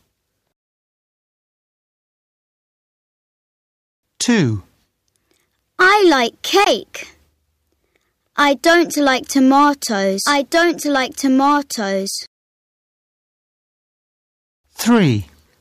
2. I like cake. I don't like tomatoes. 3.